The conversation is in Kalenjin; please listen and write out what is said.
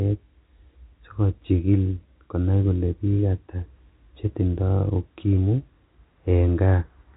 sikochikil konai kole biik ata chetindoi ukimwi eng' kaa